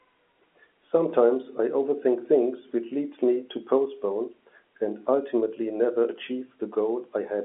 Sometimes I overthink things which leads me to postpone and ultimately never achieve the goal I had